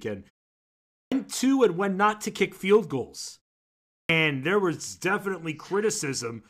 weekend, went to and when not to kick field goals. And there was definitely criticism